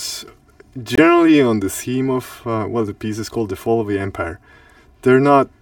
generally on the theme of uh, well the piece is called the fall of the empire. They're not.